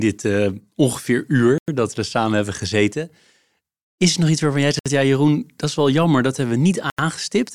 dit eh, ongeveer uur dat we samen hebben gezeten. Is er nog iets waarvan jij zegt, ja Jeroen, dat is wel jammer, dat hebben we niet aangestipt